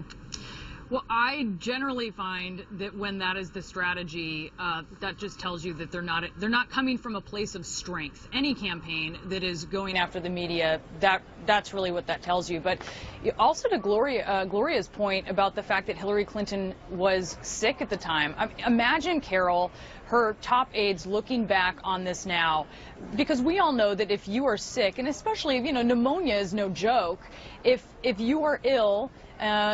Well, I generally find that when that is the strategy, uh, that just tells you that they're not they're not coming from a place of strength. Any campaign that is going after the media, that that's really what that tells you. But also to Gloria, uh, Gloria's point about the fact that Hillary Clinton was sick at the time. I mean, imagine Carol, her top aides looking back on this now, because we all know that if you are sick, and especially you know pneumonia is no joke. If if you are ill, uh,